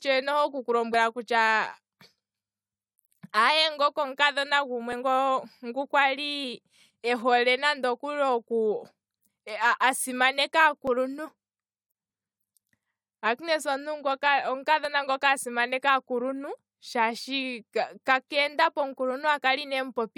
aye, ngoka omuakdhona gumwe ngu ali, ehole nande okuli oku, asimaneka aakuluntu, agnes omukadhona ngoka asimaneka aakuluntu, shaashi keenda pomukuluntu a kale inemu